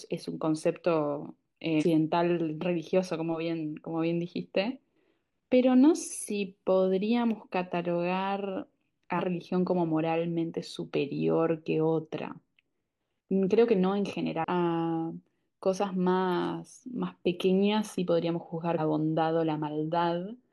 es, es un concepto eh, occidental religioso, como bien, como bien dijiste. Pero no sé si podríamos catalogar religión como moralmente superior que otra. Mm, Creo que no en general. a cosas más, más pequeñas, sí podríamos juzgar bondad o la maldad,